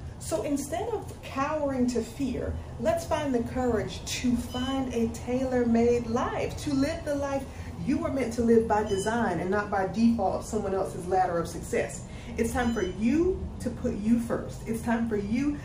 So instead of cowering to fear, let's find the courage to find a tailor-made life, to live the life you were meant to live by design and not by default of someone else's ladder of success. It's time for you to put you first. It's time for you